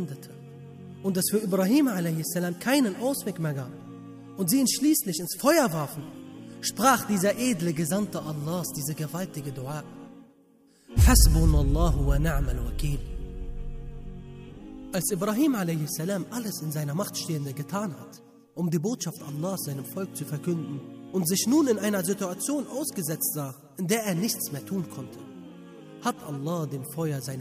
und es für Ibrahim a.s. keinen Ausweg mehr gab, und sie ihn schließlich ins Feuer warfen, sprach dieser edle Gesandte Allahs diese gewaltige Dua. Hasbunallahu wa ni'mal wakil. Als Ibrahim a.s. alles in seiner Macht Stehende getan hat, um die Botschaft Allahs seinem Volk zu verkünden und sich nun in einer Situation ausgesetzt sah, in der er nichts mehr tun konnte, hat Allah dem Feuer seine